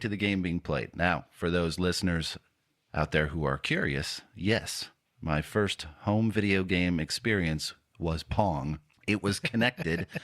to the game being played. Now, for those listeners out there who are curious, yes, my first home video game experience was Pong. It was connected